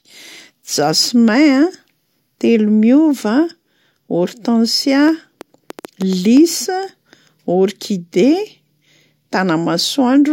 jasmin a, telomiova, hortensia, lys, orchidées, tanamasoandro,